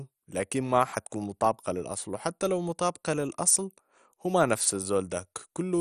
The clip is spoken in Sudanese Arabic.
لكن ما حتكون مطابقة للاصل و حتى لو مطابقى للاصل هو ما نفس الزول داك، كل